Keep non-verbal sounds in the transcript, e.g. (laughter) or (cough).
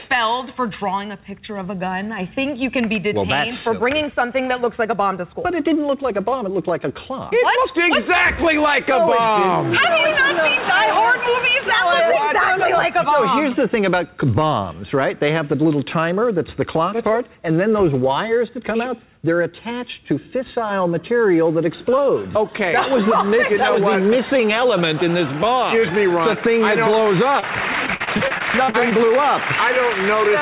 expelled for drawing a picture of a gun, I think you can be detained well, for bringing something that looks like a bomb to school. But it didn't look like a bomb. It looked like a clock. It what? looked exactly what? like a no, bomb. How do you not see Die Hard a bomb. No, here's the thing about bombs, right? They have the little timer that's the clock that's part, and then those wires that come out, they're attached to fissile material that explodes. Okay. That was the, (laughs) mi was the missing element in this bomb. Excuse me, Ron. The thing that blows up. (laughs) Nothing I, blew up. I don't notice